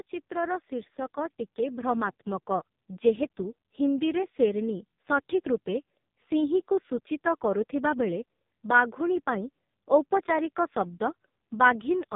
ଚଳଚ୍ଚିତ୍ରର ଶୀର୍ଷକ ଟିକେ ଭ୍ରମାତ୍ମକ, ଯେହେତୁ ହିନ୍ଦୀରେ ଶେର୍‌ନି ସଠିକ୍ ରୂପେ ସିଂହୀକୁ ସୂଚିତ କରୁଥିବାବେଳେ ବାଘୁଣୀ ପାଇଁ ଔପଚାରିକ ଶବ୍ଦ ବାଘିନ୍